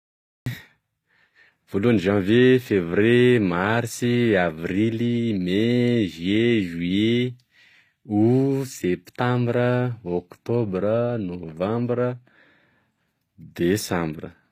e voloany gne zanvie, fevrie, marsy, avrily, mey, juin, juillet, aout, septambra, oktobra, novambra, desambra.